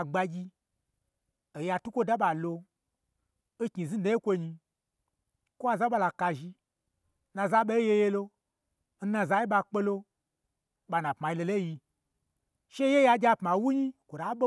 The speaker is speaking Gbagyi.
gbagyi, oya twukwo da n ɓa lon knyi znu dnaye n kwo nyi, kwo aza n ɓala kazhi, n nazai n ɓa yeyelo, n nazai n ɓa kpelo, ɓa n nna pmai lo lo n yi, she yi ye ya gya pman n wonyi, ko ta ɓe